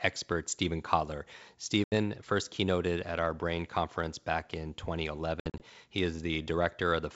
expert Steven Kotler. Steven first keynoted at our Brain Conference back in 2011. He is the director of the